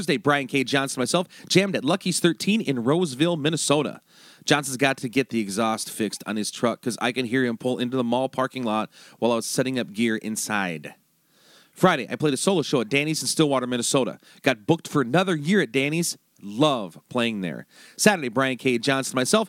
Thursday, Brian K. Johnson myself jammed at Lucky's 13 in Roseville, Minnesota. Johnson's got to get the exhaust fixed on his truck because I can hear him pull into the mall parking lot while I was setting up gear inside. Friday, I played a solo show at Danny's in Stillwater, Minnesota. Got booked for another year at Danny's. Love playing there. Saturday, Brian K. Johnson myself